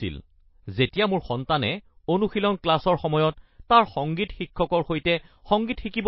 যেতিয়া মোৰ সন্তানে অনুশীলন ক্লাছৰ সময়ত তাৰ সংগীত শিক্ষকৰ সৈতে সংগীত